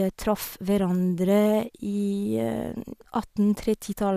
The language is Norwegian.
traff hverandre i atten trettitallet.